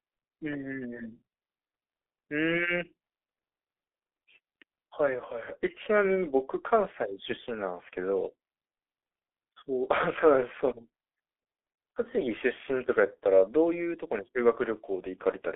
い。うんうんうん。うんはいはいえ、ちなみに僕、関西出身なんですけど、そう、あそうなんです。その、栃木出身とかやったら、どういうとこに修学旅行で行かれたり